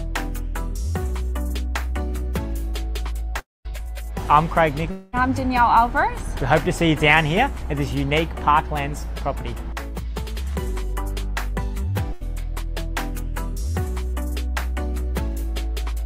I'm Craig Nichol. I'm Danielle Alvarez. We hope to see you down here at this unique Parklands property.